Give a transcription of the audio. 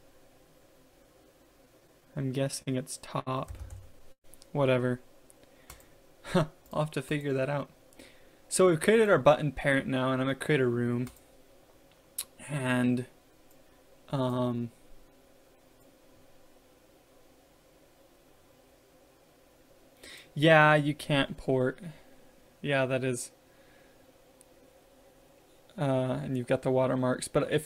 I'm guessing it's top. Whatever. Huh, I'll have to figure that out. So we've created our button parent now, and I'm going to create a room. And... Um, yeah, you can't port. Yeah, that is uh, and you've got the watermarks. But if